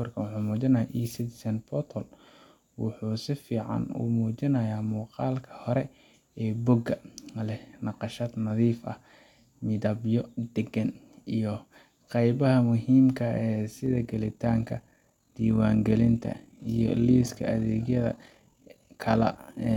muujinaya eCitizen portal wuxuu si fiican u muujinayaa muuqaalka hore ee bogga oo leh naqshad nadiif ah, midabyo deggan, iyo qaybaha muhiimka ah sida galitaanka , diiwaangelinta , iyo liiska adeegyada laga